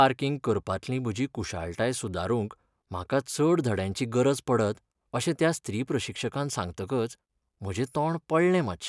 Parking करपांतली म्हजी कुशळटाय सुदारूंक म्हाका चड धड्यांची गरज पडत अशें त्या स्त्री प्रशिक्षकान सांगतकच म्हजें तोंड पडलें मातशें.